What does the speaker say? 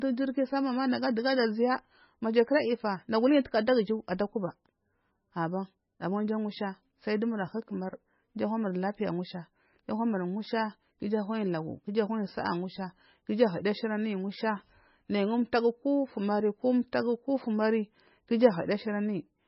ko jiliki sama ma nagu adakuwa maja kira ayi taya nagu uluyi ada kuba adaguju aban aban adaguju abau aban ja ngusha sai dumur ahu ku mar iju ahumur ngusha ku iju anayi lagu ku iju ahidiga athuri ayi ngusha nayi ko umtagu ko ufumari ki ifi. aro li oki ajadoga asjiro a. ouo